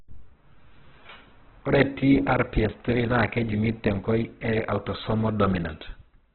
Ore TRPS3 na kejungi tenkoi e autosomal dominant.